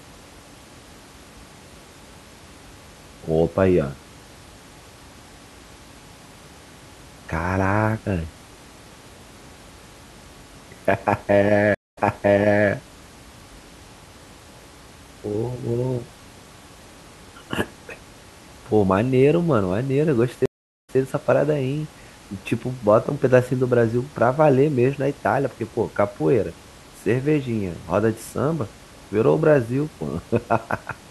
Opa aí, ó. Caraca. É, pô, Pô, maneiro, mano, maneiro. Eu gostei dessa parada aí. hein? E, tipo, bota um pedacinho do Brasil pra valer mesmo na Itália, porque, pô, capoeira, cervejinha, roda de samba, virou o Brasil, pô.